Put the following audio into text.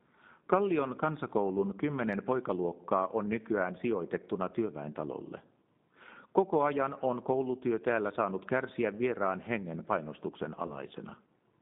Kallion kansakoulun kymmenen poikaluokkaa on nykyään sijoitettuna työväentalolle. Koko ajan on koulutyö täällä saanut kärsiä vieraan hengen painostuksen alaisena –